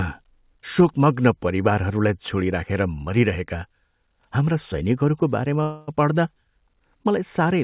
शोकमग्न परिवारहरूलाई छोडिराखेर मरिरहेका हाम्रा सैनिकहरूको बारेमा पढ्दा मलाई साह्रै